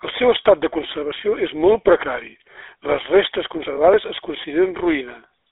El seu estat de conservació és molt precari; les restes conservades es consideren ruïna.